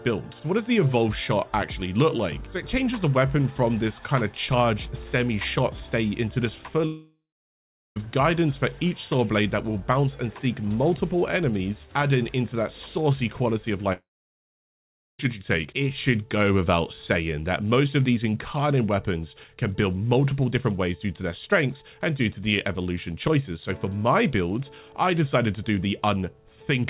build. So what does the evolved shot actually look like? So it changes the weapon from this kind of charged semi-shot state into this fully with guidance for each saw blade that will bounce and seek multiple enemies adding into that saucy quality of life should you take? It should go without saying that most of these incarnate weapons can build multiple different ways due to their strengths and due to the evolution choices so for my build, I decided to do the un Thinkable.